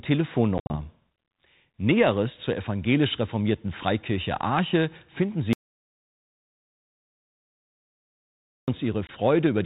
Telefonnummer Näheres zur evangelisch reformierten Freikirche Arche finden Sie uns ihre Freude über